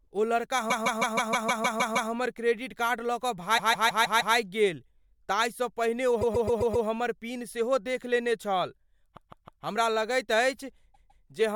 ओ लड़का हमर credit card लऽ कऽ भागि गेल। ताहिसँ पहिने ओ हमर पिन सेहो देख लेने छल। हमरा लगैत अछि जे